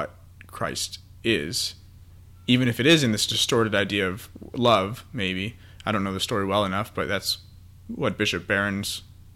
Christ is. Even if it is in this distorted idea of love, maybe. I don't know the story well enough, but that's what Bishop Barron's